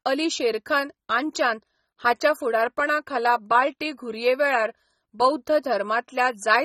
अली शेरखान आंचान हाच्या फुडारपणाखाला बाल्टी घुरये वेळार बौध्द धर्मांतल्या जायत्या